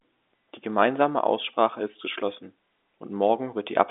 Die gemeinsame Aussprache ist geschlossen, und morgen wird die Abstimmung